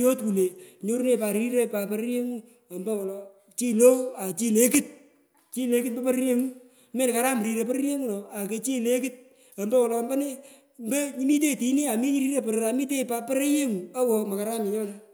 kule nyorunenyi pat riroi kule poronyengu ompowolo chinyi low achinyi lekut. Chinyi lekut ompo pororyengu melokaram riroi pororyengu no akuchinyi lekut ompo olo mpone impo mitenyi tini akumi kuriroi poror amitenyi pat porogengu owo makaramoye nyona